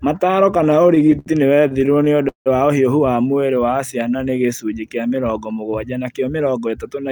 Mataro kana ũrigiti nĩwethirwo nĩundũ wa ũhiũhu wa mwĩrĩ wa ciana nĩ gĩcunjĩ kĩa mĩrongo mũgwanja nakĩo mĩrongo ĩtatũ na